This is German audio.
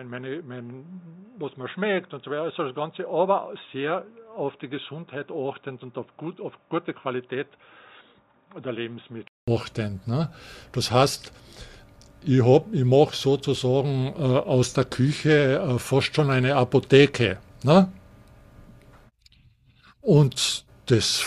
meine, mein, was mir schmeckt und so weiter. Also das Ganze, aber sehr auf die Gesundheit achtend und auf, gut, auf gute Qualität der Lebensmittel achtend. Ne? Das heißt, ich, hab, ich mache sozusagen äh, aus der Küche äh, fast schon eine Apotheke. Ne? Und das